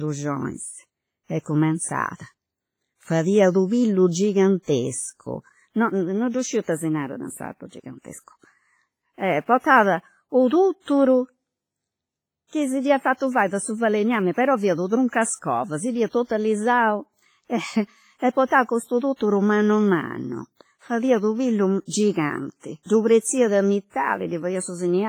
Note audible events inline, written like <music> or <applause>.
cruxionis, e cumenzat, fadiat u' pillu gigantescu, no <hesitation> non ddu sciu ita si narat in sardu gigantescu, e portat u' tuturu chi si ddu fiat fatu fai de su falegnami, però fiat u' truncu 'e scova, si dd'iat totu allisau e <laughs> e portà custu tuturu mannu mannu, fadiat u' pillu giganti, ddu pretziat a mitadi ddi fadiat su segnali